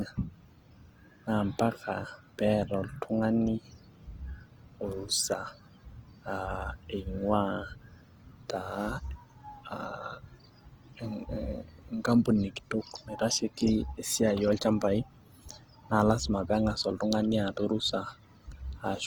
naa mpaka peyie eeta oltung'ani orusa eing'uaa enkampuni kitok naitasheki esiaia olchambai, naa lazima peng'asa oltung'ani aata orusa